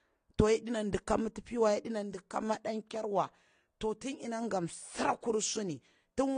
to yaɗina dikka mitipiwa, yaɗina dek ka maɗankerwa to tin ina ga msira kur suni,